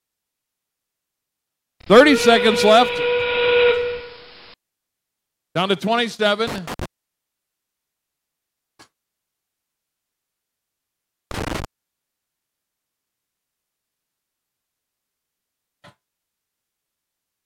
30 seconds left. Down to 27.